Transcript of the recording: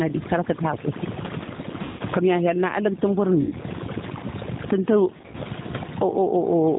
kanadi, kara ƙuti hakuri kamiya hyel nah alukti nburum titih